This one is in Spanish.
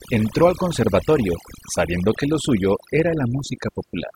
Entró al conservatorio sabiendo que lo suyo era la música popular.